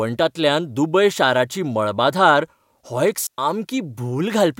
वाळवंटांतल्यान Dubai शाराची मळबाधार हो एक सामकी भूल घालपी